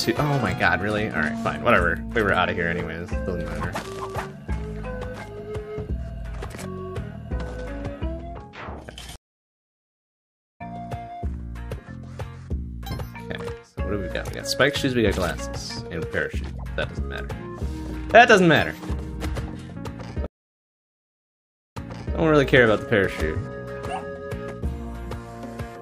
two. Oh my god, really? Alright, fine, whatever. We were out of here anyways. Doesn't matter. Okay, so what do we got? We got spike shoes, we got glasses, and a parachute that doesn't matter. That doesn't matter. I don't really care about the parachute.